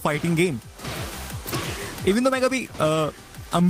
fighting game even तो मैं कभी